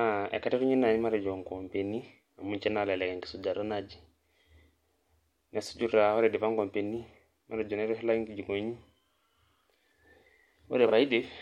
ekaiterunye naaji matejo nkoompeni, Amu ninche naalelek enkisujata naaji, nesuju taa ore aidipa nkikompeni, matejo naitushulaki nkijikoni, ore pee aidipa